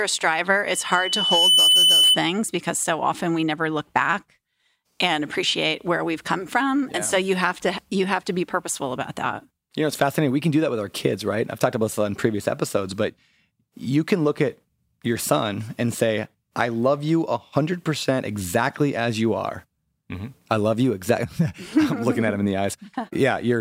a striver, it's hard to hold both of those things because so often we never look back and appreciate where we've come from. Yeah. And so you have to you have to be purposeful about that. You know, it's fascinating. We can do that with our kids, right? I've talked about this in previous episodes, but you can look at your son and say, I love you 100% exactly as you are. Mm-hmm. I love you exactly. I'm looking at him in the eyes. Yeah, your